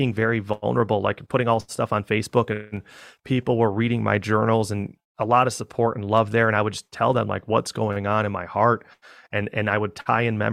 being very vulnerable like putting all stuff on facebook and people were reading my journals and a lot of support and love there and i would just tell them like what's going on in my heart and and i would tie in